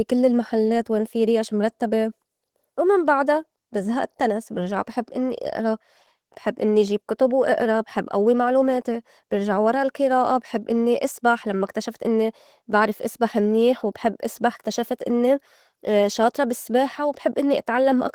كل المحلّات وين في ريش مرتّبة ومن بعدا بزهق التّنس. برجع بحب إنّي إئرا بحب إنّي جيب كُتُب وإئرا بحب أوّي معلوماتي. برجع ورا القِراءة بحب إنّي إسبح لمّا اكتشفت إنّي بعرف اسبح منيح وبحب اسبح اكتشفت إنّي شاطرة بالسباحة وبحب إنّي أتعلّم